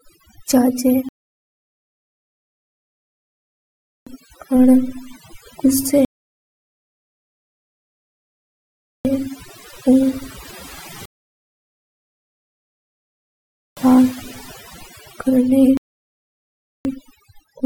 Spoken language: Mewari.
बाद मा बात कर ने तड़ा